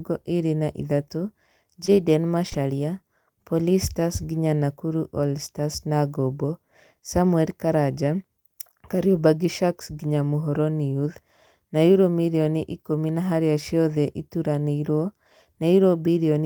ĩrĩ na ithatũ, Jayden Macharia [ Police Stars nginya Nakuru All Stars] na ngombo, Samue Karanja [ Kariobangi Sharks nginya Muhoroni youth] na yũrũ mirioni ikũmi na harĩa ciothe ituranĩirwo nĩ yurũ mbirioni